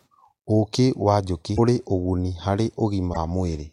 ũũkĩ wa njukĩ ũrĩ ũguni harĩ ũgima wa mwĩrĩ